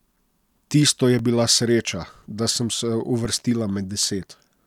Tisto je bila sreča, da sem se uvrstila med deset.